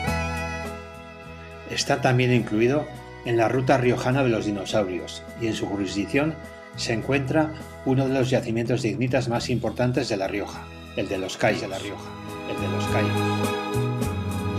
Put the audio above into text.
Está también incluido en la ruta riojana de los dinosaurios y en su jurisdicción se encuentra uno de los yacimientos dignitas más importantes de La Rioja, el de los Cayos.